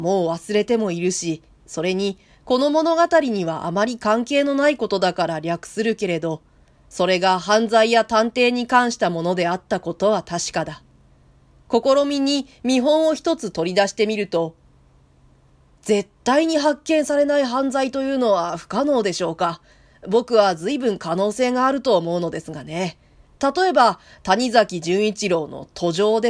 もう忘れてもいるし、それに、この物語にはあまり関係のないことだから略するけれど、それが犯罪や探偵に関したものであったことは確かだ。試みに見本を一つ取り出してみると、絶対に発見されない犯罪というのは不可能でしょうか。僕は随分可能性があると思うのですがね。例えば、谷崎潤一郎の途上で